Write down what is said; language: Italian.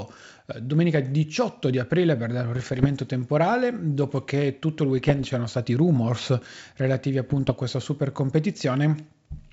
eh, domenica 18 di aprile per dare un riferimento temporale, dopo che tutto il weekend c'erano stati rumors relativi appunto a questa super competizione,